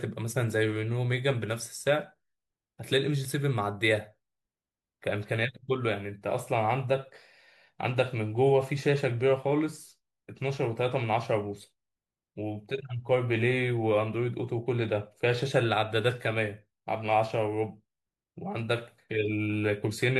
تبقى مثلا زي رينو ميجان بنفس السعر هتلاقي الام جي 7 معدياها كامكانيات كله يعني انت اصلا عندك عندك من جوه في شاشه كبيره خالص 12.3 من 10 بوصه وبتدعم كار بلاي واندرويد اوتو وكل ده فيها شاشه للعدادات كمان من 10 وربع وعندك الكرسيين